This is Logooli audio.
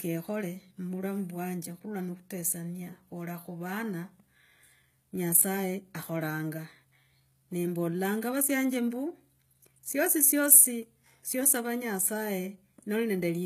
kekhole muvulamu uwanje kurula ni kutesania khuvila khuvana nyasaye akholanga. Mbalanga vasyanje mbu, syosi syosi syo sava nyasaye noli nende